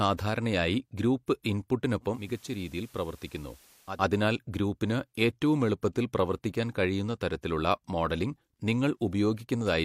സാധാരണയായി ഗ്രൂപ്പ് ഇൻപുട്ടിനൊപ്പം മികച്ച രീതിയിൽ പ്രവർത്തിക്കുന്നു, അതിനാൽ ഗ്രൂപ്പിന് ഏറ്റവും എളുപ്പത്തിൽ പ്രവർത്തിക്കാൻ കഴിയുന്ന തരത്തിലുള്ള മോഡലിംഗ് നിങ്ങൾ ഉപയോഗിക്കുന്നതായിരിക്കും